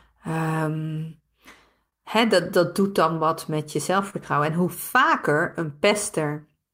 Ehm, hè, dat, dat doet dan wat met je zelfvertrouwen. En hoe vaker een pester